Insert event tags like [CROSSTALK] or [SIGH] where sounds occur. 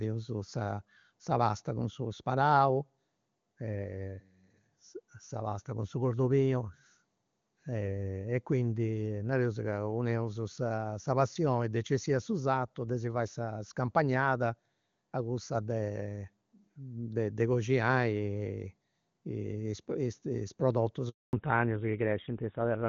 fadeus sa sa pasta cun su sparau [HESITATION] sa pasta cun su cordolinu e quindi nareus chi uneus sa passioni de nci 'essiri a su sartu de si fai sa scampagnada a cussa de de [HESITATION] de coxinai [HESITATION] is prodottus spontaneus chi crescint in sa terra